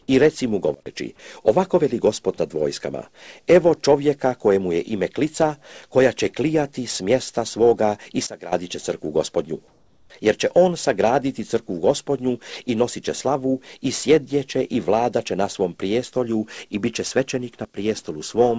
I reci mu govoreći, ovako veli gospod nad vojskama, evo čovjeka kojemu je ime klica, koja će klijati s mjesta svoga i sagradit će crku gospodnju. Jer će on sagraditi crkvu gospodnju i nosit će slavu i sjedjeće i vladaće na svom prijestolju i bit će svećenik na prijestolu svom